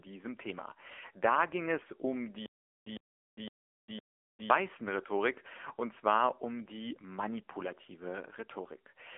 diesem Thema. Da ging es um die weißen Rhetorik und zwar um die manipulative Rhetorik.